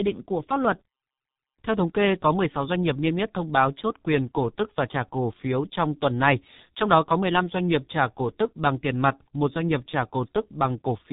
định của pháp luật. Theo thống kê, có 16 doanh nghiệp niêm yết thông báo chốt quyền cổ tức và trả cổ phiếu trong tuần này, trong đó có 15 doanh nghiệp trả cổ tức bằng tiền mặt, một doanh nghiệp trả cổ tức bằng cổ